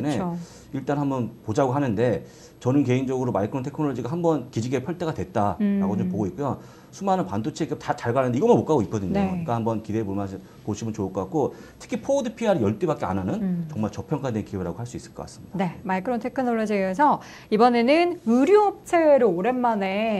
그쵸. 일단 한번 보자고 하는데 저는 개인적으로 마이크론 테크놀로지가 한번 기지개 펼 때가 됐다라고 음. 좀 보고 있고요. 수많은 반도체 기업 다 잘 가는데 이것만 못 가고 있거든요. 네. 그러니까 한번 기대해 볼만을 보시면 좋을 것 같고 특히 포워드 PR이 1대밖에안 하는 음. 정말 저평가된 기업이라고 할 수 있을 것 같습니다. 네, 마이크론 테크놀로지에 서 이번에는 의류업체로 오랜만에